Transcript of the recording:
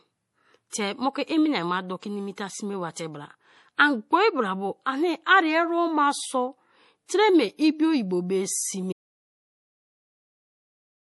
te i niini-a ma doki nimi treme i bio oyibo be sme; i yeri be ke oyibo ereba ibu belem te i mini-a ma doki nimi te a sime bate bra, ani gbori bra bo ari ereba so tre me i bio yibo be sme;